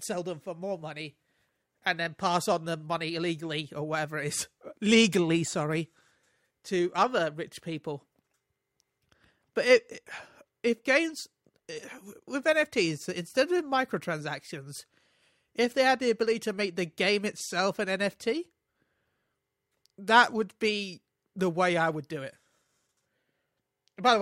sell them for more money and then pass on the money illegally or whatever it is legally sorry to other rich people but it, if games with NFTs, instead of microtransactions, if they had the ability to make the game itself an NFT, that would be the way I would do it. By the